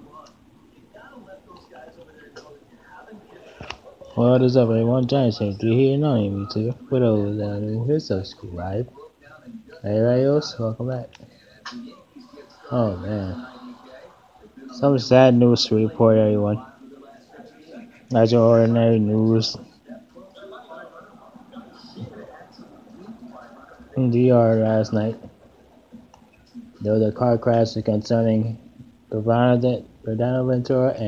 What is up, everyone? Johnny Sankey here, and I'm you too. For those that here, subscribe. Hey, Rayos, welcome back. Oh, man. Some sad news to report, everyone. Not your ordinary news in DR last night. There was a car crash concerning Bernardo Ventura